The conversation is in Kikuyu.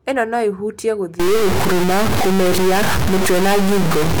Ĩno no ĩhutĩe gũthie, gũkuruma, kũmeria, mũtwe na gingo.